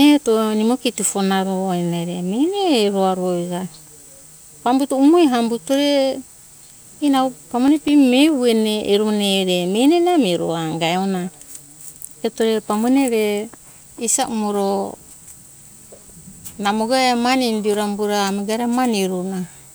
miheto na nimo kito fona namo ena na re meni erua uja pambuto umoi hambutore ie nau pamone pemi miha ue ne erone re meni na mo erona anga e ona etore pamone re isa umoro namo ga mane indi ora pambura umo ga mane erona